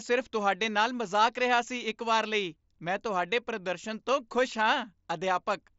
ਸਿਰਫ਼ ਤੁਹਾਡੇ ਨਾਲ ਮਜ਼ਾਕ ਰਿਹਾ ਸੀ ਇੱਕ ਵਾਰ ਲਈ, ਮੈਂ ਤੁਹਾਡੇ ਪ੍ਰਦਰਸ਼ਨ ਤੋਂ ਖੁਸ਼ ਹਾਂ ਅਧਿਆਪਕ